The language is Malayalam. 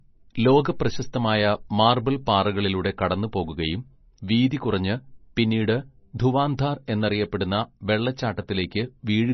ലോകപ്രശസ്തമായ മാർബിൾ പാറകളിലൂടെ കടന്നുപോകുകയും വീതി കുറഞ്ഞ് പിന്നീട് ധുവാന്ധാര്‍ എന്നറിയപ്പെടുന്ന വെള്ളച്ചാട്ടത്തിലേക്ക്